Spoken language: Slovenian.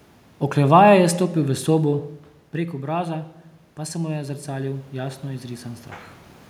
Oklevaje je stopil v sobo, prek obraza pa se mu je zrcalil jasno izrisan strah.